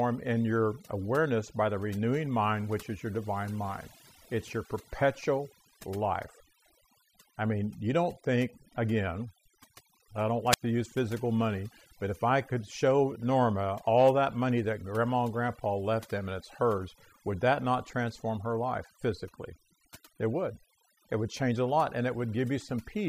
in your awareness by the renewing mind, which is your divine mind. It's your perpetual life. I mean, you don't think, again, I don't like to use physical money, but if I could show Norma all that money that grandma and grandpa left them and it's hers, would that not transform her life physically? It would. It would change a lot and it would give you some peace,